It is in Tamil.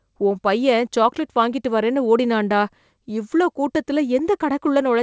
உன் பையன், சாக்லெட் வாங்கிட்டு வர்றேன்னு ஓடினான்டா... இவ்ளோ கூட்டத்துல, எந்தக் கடைக்குள்ள